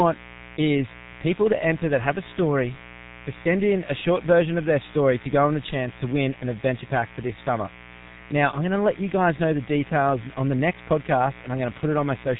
want is people to enter that have a story to send in a short version of their story to go on the chance to win an adventure pack for this summer. Now, I'm going to let you guys know the details on the next podcast, and I'm going to put it on my social